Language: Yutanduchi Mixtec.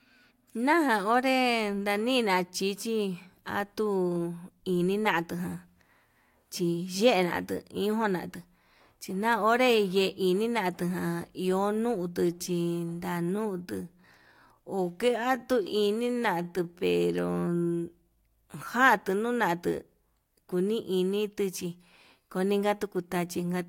Naján onre nanina chichi atuu ini natujan chiye atuu yijun natuu, china onre ye'e ini natuu na iho nutu chin ndanutu oke atu ini natuu pero jatu nunatu, kuni ini tuchi coninka tuku tachinga